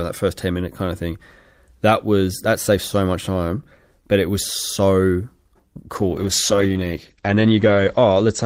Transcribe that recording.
that first 10 minute kind of thing, that was, that saved so much time, but it was so cool. It was so unique. And then you go, oh, let's